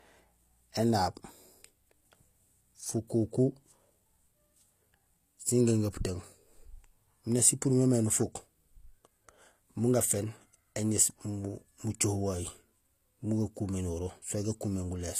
énaab fukuku sin gaŋeputung nak sipuur mémé nufuk bugaféén éŋéés mucohoheey bu gakuménoro soit gakuméén gulé